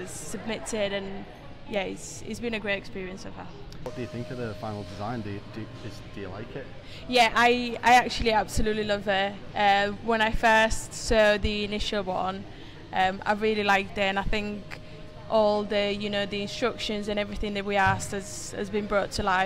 that's submitted and yeah, it's, it's been a great experience so far. What do you think of the final design? Do you, do, is, do you like it? Yeah, I, I actually absolutely love it. Uh, when I first saw the initial one, um, I really liked it, and I think all the you know the instructions and everything that we asked has, has been brought to life,